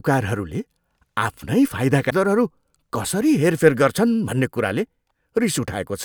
साहूकारहरूले आफ्नै फाइदाका दरहरू कसरी हेरफेर गर्छन् भन्ने कुराले रिस उठाएको